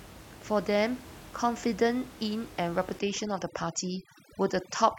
for them confidence in and reputation of the party were the top